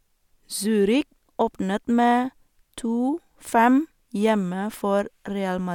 Zürich åpnet med 2 -5 hjemme for Real